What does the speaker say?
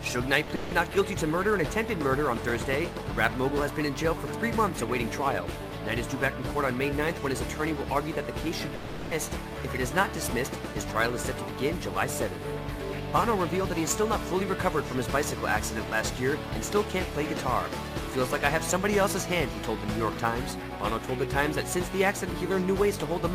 Suge Knight pleaded not guilty to murder and attempted murder on Thursday. The rap mogul has been in jail for three months awaiting trial. Knight is due back in court on May 9th when his attorney will argue that the case should be dismissed. If it is not dismissed, his trial is set to begin July 7th. Bono revealed that he is still not fully recovered from his bicycle accident last year and still can't play guitar feels like I have somebody else's hand, he told the New York Times. Bono told the Times that since the accident, he learned new ways to hold the